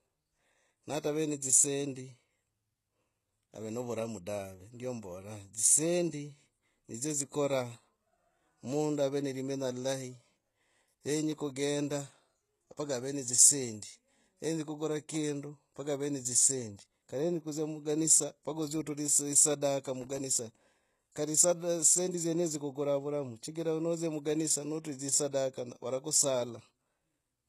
natavi ne dzisendi ave novuramu dave. Ndio mboraa dzisendi. nidzyo dzikoraa mundu ave ne limenya inahi. enyi kugendaa mpaka ave ne dzisendi enyi kukora kindu mpaka ave ne dzisendi. Kari yenye kudzya mukanisa mpaka odzie otuudze esadaka muganisa. Kari dzisendi dzyenetso dzikukura vuramu chigira nodzya mugansa notudzi sadaka varakusala